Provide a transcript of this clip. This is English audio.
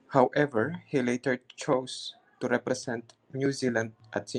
However, he later chose to represent New Zealand at